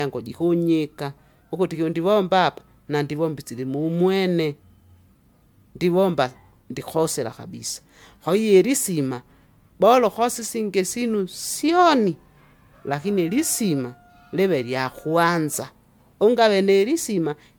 jango jikunyika, ukuti kyondivomba apa? nandivombe isilimumwene. Ndivombake, ndikosela kabisa, kwahiyo ilisima, bora ukose isingi sinu nsyoni lakini ilsisima, live lyakwanza, ungave nilisima